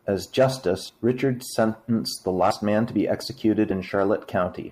As Justice, Richards sentenced the last man to be executed in Charlotte County.